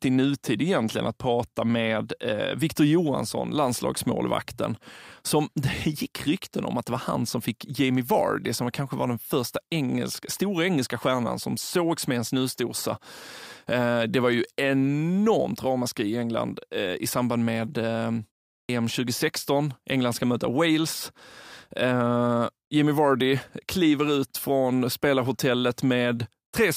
i nutid egentligen att prata med eh, Victor Johansson, landslagsmålvakten, som det gick rykten om att det var han som fick Jamie Vardy, som kanske var den första engelska, stora engelska stjärnan som sågs med en snusdosa. Eh, det var ju enormt ramaskri i England eh, i samband med EM eh, e 2016. England ska möta Wales. Eh, Jamie Vardy kliver ut från spelarhotellet med tre